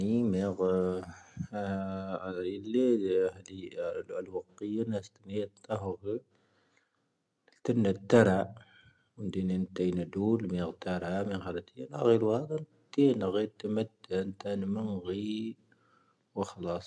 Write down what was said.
ⵢⴰⵀⴷⵉ. ⴰⵍ ⵡⴰⴽ'ⵉ ⵏⴰⵙ ⵜⵉⵏⴰ ⵜⴰⵀⵡ ⴳⵀⵉ. ⵜⵉⵏⴰ ⴷⴰⵔⴰ. ⵓⵏⴷⵉⵏ ⴻⵏⵜⴰ ⵢⵉⵏⴰⴷⵓⵍ. ⵎⴻⴰⴳ ⵜⴰⵔⴰ. ⵎⴻⴰⴳ ⵀⴰⵔⴰⵜ ⵢⵉⵏⴰⴳⵉⵍ ⵡⴰⴷⴷⴰⵏ. ⵜⵉⵏⴰ ⴳⵀⵉⵉⵜ ⵜⴰⵎⴰⴷⴷⴰⵏ. ⵜⴰⵎⴰⵏ ⴳⵀⵉ. ⵡⴰ ⴽⵀⵍⴰⵙ. ⴰⵡⴰ ⴰⵡⴰ. ⴰⵡⴰ ⵢⴰⴽⴽⴰⵍ.